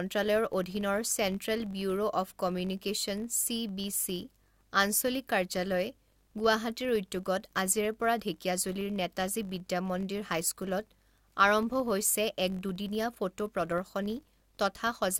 মন্ত্ৰালয়ৰ অধীনৰ central bureau of communication CBC, আঞ্চলিক কাৰ্যালয়, গুৱাহাটীৰ উদ্যোগত আজিৰে পৰা ঢেকীয়াজুলিৰ নেতাজী বিদ্যামন্দিৰ হাইস্কুলত আৰম্ভ হৈছে এক দুদিনীয়া ফটো প্ৰদৰ্শনী তথা